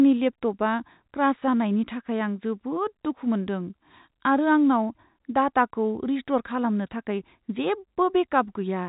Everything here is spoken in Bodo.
आंनि लेपटपआ क्रास जानायनि थाखाय आं जोबोद दुखु मोनदों, आरो आंनाव डाटाखौ रिस्टौर खालामनो थाखाय जेबो बेकआप गैया।